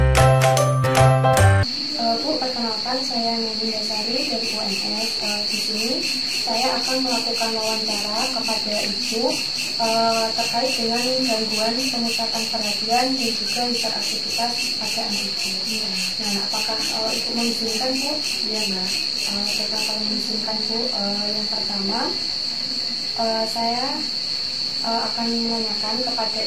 dengan gangguan pemusatan perhatian dan juga hiperaktivitas pada anak ibu. Ya. Nah, apakah uh, itu mengizinkan bu? Iya, mbak. Uh, eh, akan mengizinkan bu, uh, yang pertama uh, saya uh, akan menanyakan kepada